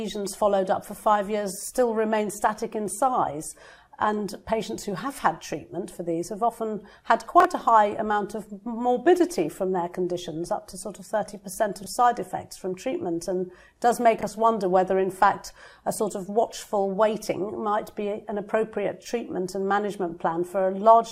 lesions followed up for five years still remain static in size and patients who have had treatment for these have often had quite a high amount of morbidity from their conditions, up to sort of 30% of side effects from treatment. And does make us wonder whether, in fact, a sort of watchful waiting might be an appropriate treatment and management plan for a large